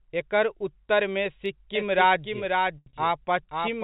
एकर उत्तरमे सिक्किम राज्य आ पच्छिममे नेपाल